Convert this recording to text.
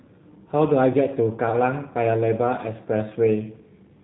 how do I get to Kallang Paya Lebar Expressway